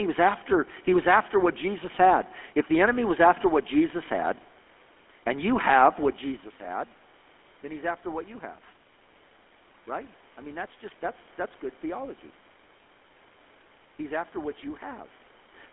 He was after, he was after what Jesus had. If the enemy was after what Jesus had, and you have what Jesus had, then he's after what you have. Right? I mean, that's just that's that's good theology. He's after what you have.